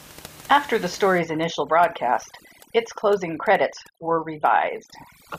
After the story's initial broadcast, its closing credits were revised.